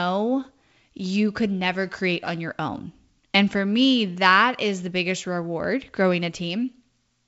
know you could never create on your own. And for me, that is the biggest reward growing a team